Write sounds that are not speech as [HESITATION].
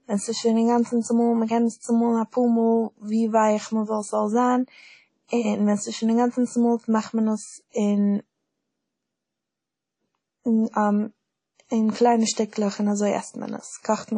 ווען ס'איז שוין אינגאנצן צומאלן מ'קען עס צומאלן אפאר מאל ווי ווייעך מ'וויל ס'זאל זיין און ווען ס'איז שוין אינגאנצן צומאלן מאכט מען עס אין [HESITATION] אין קליינע שטיקלעך און אזוי עסט מען עס- קאכט